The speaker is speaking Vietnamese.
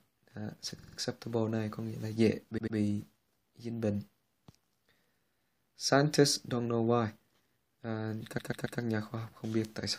À, susceptible này có nghĩa là dễ bị dính bệnh. Scientists don't know why à, các nhà khoa học không biết tại